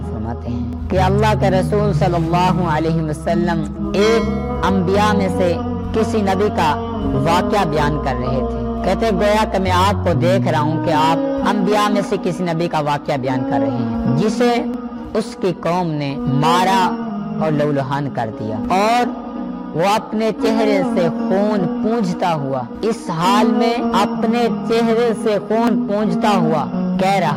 فرماته ہیں کہ اللہ کے رسول رسول صلی اللہ علیہ وسلم ایک انبیاء میں سے کسی نبی کا واقعہ بیان کر رہے تھے کہتے گویا کہ میں آپ کو دیکھ رہا ہوں کہ آپ انبیاء میں سے کسی نبی کا واقعہ بیان کر رہے ہیں جسے اس کی قوم نے مارا اور لولہان کر دیا اور وہ اپنے چہرے سے خون پونجتا ہوا اس حال میں اپنے چہرے سے خون پونجتا ہوا کہہ رہا